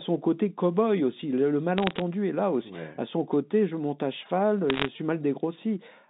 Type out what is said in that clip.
son côté cow-boy aussi. Le, malentendu est là aussi. À son côté, je monte à cheval, je suis mal dégrossi.